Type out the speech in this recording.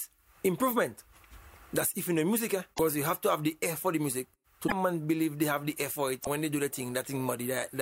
improvement. That's if you know music, eh? Because you have to have the air for the music to some men believe they have the air for it when they do the thing, that thing muddy, that, that,